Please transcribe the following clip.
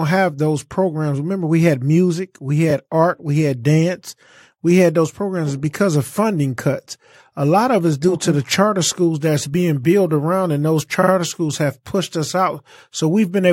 have those programs, remember we had music, we had art, we had dance, we had those programs because of funding cuts. A lot of it's due to mm-hmm. the charter schools that's being built around, and those charter schools have pushed us out. So we've been